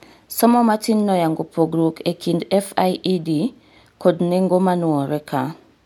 Somo matin noyango pogruok e kind fi ed kod nengo manuore ka